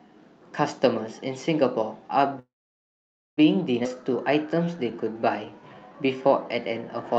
customers in Singapore are being denied to items they could buy before at an